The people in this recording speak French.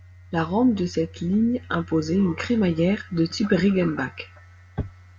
La rampe de cette ligne imposait une crémaillère, de type Riggenbach.